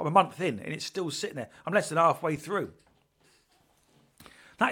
I'm a month in and it's still sitting there. I'm less than halfway through. That